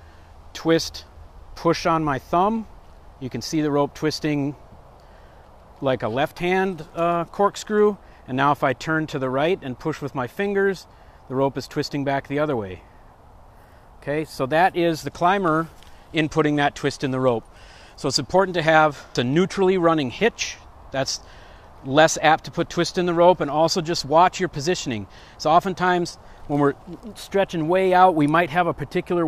twist, push on my thumb you can see the rope twisting like a left hand uh, corkscrew. And now if I turn to the right and push with my fingers, the rope is twisting back the other way. Okay, so that is the climber inputting that twist in the rope. So it's important to have a neutrally running hitch. That's less apt to put twist in the rope and also just watch your positioning. So oftentimes when we're stretching way out, we might have a particular